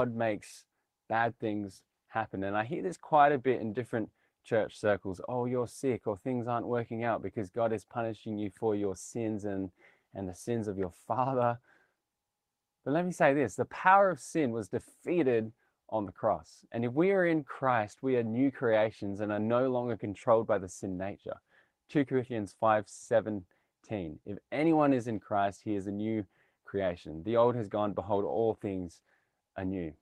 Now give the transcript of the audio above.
makes bad things happen. And I hear this quite a bit in different church circles. Oh, you're sick, or things aren't working out because God is punishing you for your sins and, and the sins of your father. But let me say this the power of sin was defeated on the cross. And if we are in Christ, we are new creations and are no longer controlled by the sin nature. 2 Corinthians 5 17. If anyone is in Christ, he is a new creation. The old has gone, behold, all things are new.